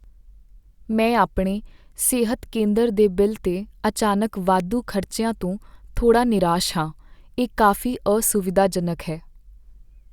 ਮੈਂ ਆਪਣੇ ਸਿਹਤ ਕੇਂਦਰ ਦੇ ਬਿੱਲ 'ਤੇ ਅਚਾਨਕ ਵਾਧੂ ਖ਼ਰਚਿਆਂ ਤੋਂ ਥੋੜ੍ਹਾ ਨਿਰਾਸ਼ ਹਾਂ, ਇਹ ਕਾਫ਼ੀ ਅਸੁਵਿਧਾਜਨਕ ਹੈ।